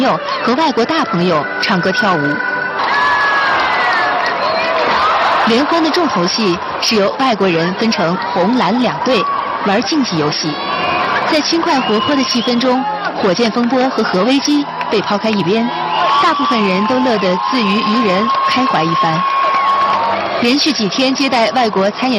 友和外国大朋友唱歌跳舞。联欢的重头戏是由外国人分成红蓝两队玩竞技游戏，在轻快活泼的气氛中。火箭风波和核危机被抛开一边，大部分人都乐得自娱娱人，开怀一番。连续几天接待外国参演